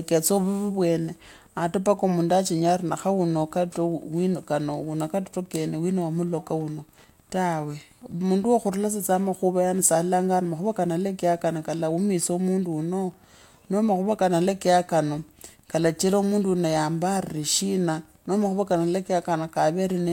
tse ovuvi vwene ata mundu achenya arikhauno kata wina katoko kene wina wa maloka waano, tawe. Mundu wa khulesya tsa makhuva yaani sa lolanga ari makhuva kana lakayonga ake kalaumisa mundu waunwo noo makhuva kana lakayaa kano kalachiva mundu wauno yaambare shina, no makhuva kanalakayonga kano kawere